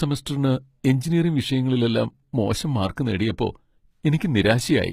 സെമസ്റ്ററിന് engineering വിഷയങ്ങളിലെല്ലാം മോശം mark നേടിയപ്പോ, എനിക്ക് നിരാശയായി.